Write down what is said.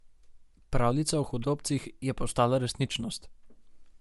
Pravljica o hudobcih je postala resničnost.